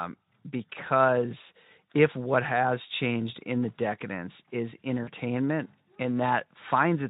because if what has changed in the decadence is entertainment and that finds